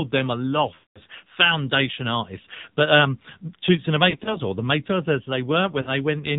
them aloft as foundation artists. But um, Toots and the Maytals, or the Maytals as they were, when they went in